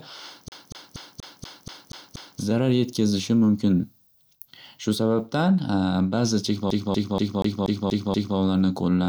zarar yetkazishi mumkin. Shu sababdan ba'zi cheklovlarning